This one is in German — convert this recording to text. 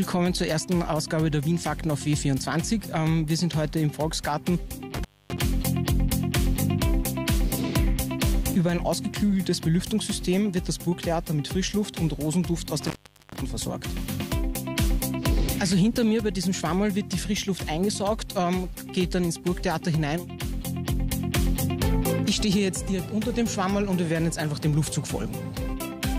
willkommen zur ersten Ausgabe der Wien Fakten auf W24. Ähm, wir sind heute im Volksgarten. Über ein ausgeklügeltes Belüftungssystem wird das Burgtheater mit Frischluft und Rosenduft aus versorgt. Also hinter mir bei diesem Schwammerl wird die Frischluft eingesaugt, ähm, geht dann ins Burgtheater hinein. Ich stehe hier jetzt direkt unter dem Schwammerl und wir werden jetzt einfach dem Luftzug folgen.